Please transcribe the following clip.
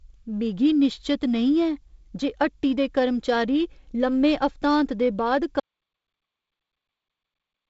मिगी निश्चत नेईं ऐ जे हट्टी दे कर्मचारी लम्मे हफ्तांत दे बाद